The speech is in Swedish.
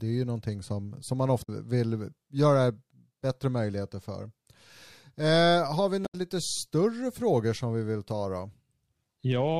det är ju någonting som, som man ofta vill göra bättre möjligheter för. Eh, har vi lite större frågor som vi vill ta då? Ja,